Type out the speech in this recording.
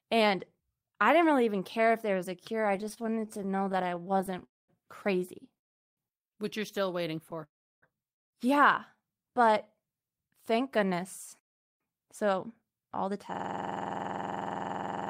And I didn't really even care if there was a cure. I just wanted to know that I wasn't crazy. Which you're still waiting for. Yeah, but thank goodness. So all the tests